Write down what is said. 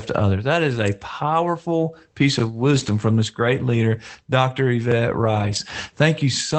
to others. That is a powerful piece of wisdom from this great leader, Dr. Yvette Rice. Thank you so